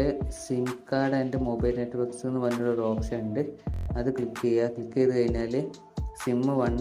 SIM card and mobile networks എന്ന് പറഞ്ഞൊരു option ഉണ്ട് അത് ക്ലിക്ക് ചെയ്യുക ക്ലിക്ക് ചെയ്ത് കഴിഞ്ഞാൽ സിം വണ്ണ്